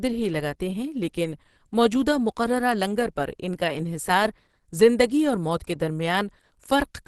ہی لگاتے ہیں، لیکن موجودہ مقررہ لنگر پر ان کا انحصار زندگی اور موت کے درمیان فرق